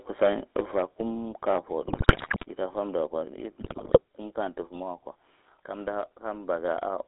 kusan ava kumka foɗu ita fwa waka kum ka tufu ma wakwa ka mba ga a